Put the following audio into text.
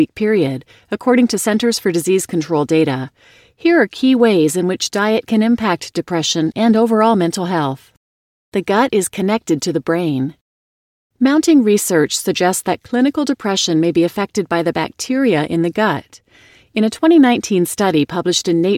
week period, according to Centers for Disease Control data. Here are key ways in which diet can impact depression and overall mental health. The gut is connected to the brain. Mounting research suggests that clinical depression may be affected by the bacteria in the gut. In a 2019 study published in